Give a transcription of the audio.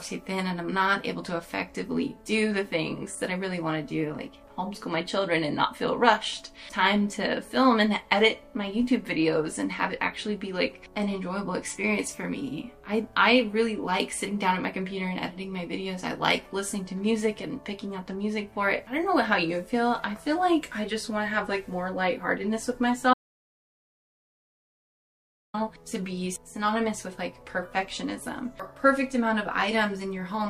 too thin and I'm not able to effectively do the things that I really want to do. Like homeschool my children and not feel rushed. Time to film and edit my YouTube videos and have it actually be like an enjoyable experience for me. I, I really like sitting down at my computer and editing my videos. I like listening to music and picking out the music for it. I don't know how you feel. I feel like I just want to have like more lightheartedness with myself. channel, to be synonymous with like perfectionism. A perfect amount of items in your home